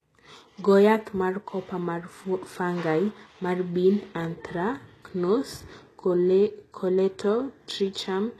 Goo yath mar copper mar fungi mar Bean anthracnose (Colletotrichum